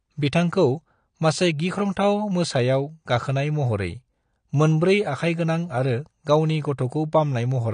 बिथांखौ मासे गिख्रंथाव मोसायाव गाखोनाय महरै, मोनब्रै आखाइगोनां आरो गावनि गथ'खौ बामनाय